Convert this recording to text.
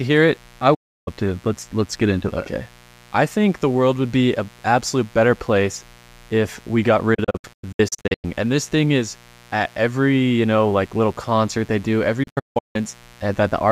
to hear it? I love to. Let's let's get into it. Okay. I think the world would be an absolute better place if we got rid of this thing. And this thing is at every, you know, like little concert they do, every performance that the